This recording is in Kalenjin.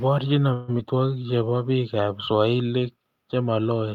Iborchi amitwogik chebo bikaap swailik chemaloen